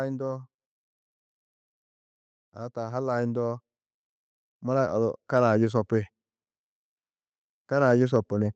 layindoo, ada taa ha layindoo mura odu kara-ã yusopi, kara-ã yusopu ni